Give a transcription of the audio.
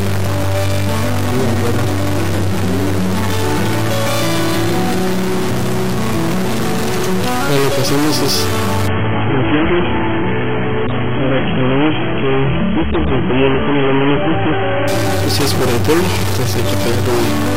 afuera Ahora lo que hacemos es limpiarlo para que no quede sucio, porque como no tiene las manos sucias, sucias por el polvo, entonces hay que pegarle una